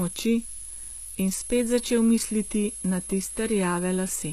oči in spet začel misliti na tiste rjave lase.